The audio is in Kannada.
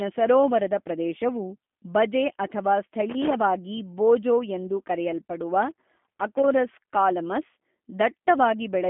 ಸರೋವರದ ಪ್ರದೇಶವು ಬಜೆ ಅಥವಾ ಸ್ಥಳೀಯವಾಗಿ ಬೋಜೋ ಎಂದು ಕರೆಯಲ್ಪಡುವ, ಅಕೋರಸ್ ಕಾಲಮಸ್‌, ದಟ್ಟವಾಗಿ